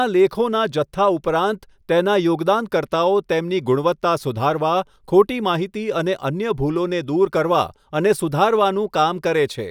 લેખોના જથ્થા ઉપરાંત, તેના યોગદાનકર્તાઓ તેમની ગુણવત્તા સુધારવા, ખોટી માહિતી અને અન્ય ભૂલોને દૂર કરવા અને સુધારવાનું કામ કરે છે.